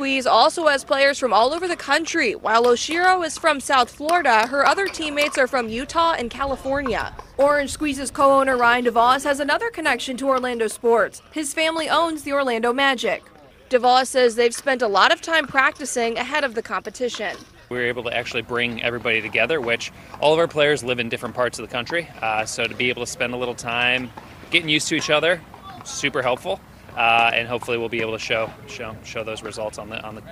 Squeeze also has players from all over the country. While Oshiro is from South Florida, her other teammates are from Utah and California. Orange Squeeze's co-owner Ryan DeVos has another connection to Orlando sports. His family owns the Orlando Magic. DeVos says they've spent a lot of time practicing ahead of the competition. We were able to actually bring everybody together, which all of our players live in different parts of the country. Uh, so to be able to spend a little time getting used to each other, super helpful. Uh, and hopefully we'll be able to show show show those results on the on the